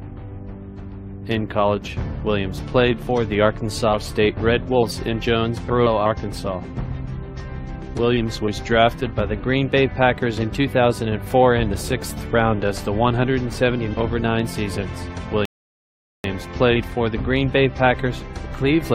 In college, Williams played for the Arkansas State Red Wolves in Jonesboro, Arkansas. Williams was drafted by the Green Bay Packers in 2004 in the sixth round as the 170 over nine seasons. Williams played for the Green Bay Packers, Cleveland